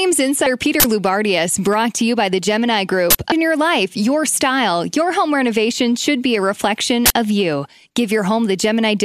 insider Peter Loubardias brought to you by the Gemini Group. your life, your style. Your home renovation should be a reflection of you. Give your home the Gemini